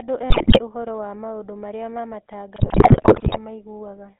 andũ ethĩ ũhoro wa maũndu arĩa mamatangaga na ũrĩa maiguaga.